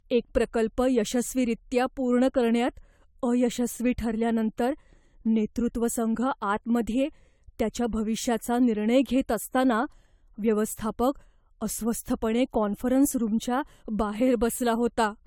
एक प्रकल्प यशस्वीरित्या पूर्ण करण्यात अयशस्वी ठरल्यानंतर, नेतृत्व संघ आतमध्ये त्याच्या भविष्याचा निर्णय घेत असताना व्यवस्थापक अस्वस्थपणे कॉन्फरन्स रूमच्या बाहेर बसला होता.